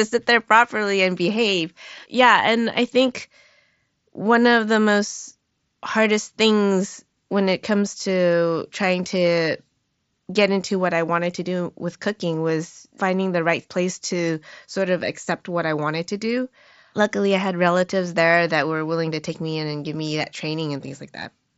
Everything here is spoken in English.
to sit there properly and behave. Yeah. And I think one of the most hardest things when it comes to trying to get into what I wanted to do with cooking was finding the right place to sort of accept what I wanted to do. Luckily, I had relatives there that were willing to take me in and give me that training and things like that.